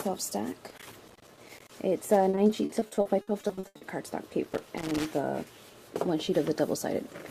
12 stack. It's uh, nine sheets of 12 by 12 double-sided cardstock paper, and the one sheet of the double-sided.